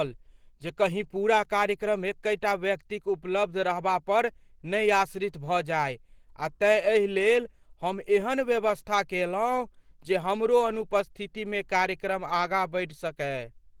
जे कहीं पूरा कार्यक्रम एकहि टा व्यक्तिक उपलब्ध रहबापर ने आश्रित भऽ जाय आ तेँ एहि लेल हम एहन व्यवस्था कएलहुँ जे हमरो अनुपस्थितिमे कार्यक्रम आगाँ बढ़ि सकय।